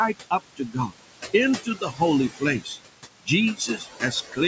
right up to God, into the holy place. Jesus has cleared